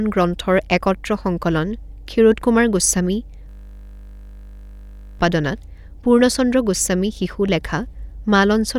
গ্ৰন্থৰ একত্ৰ সংকলন ক্ষীৰোদ কুমাৰ গোস্বামী সম্পাদনাত পূৰ্ণচন্দ্ৰ গোস্বামী শিশু লেখা মালঞ্চ